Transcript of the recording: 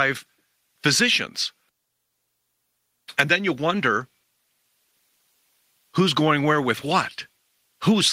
five physicians and then you wonder who's going where with what who's